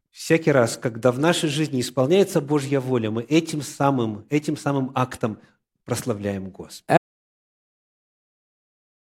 всякий раз, когда в нашей жизни исполняется Божья воля, мы этим самым, этим самым актом прославляем Господа.